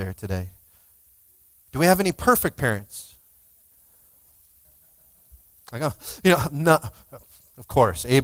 there today? Do we have any perfect parents? Like, you know, no, of course, Abel.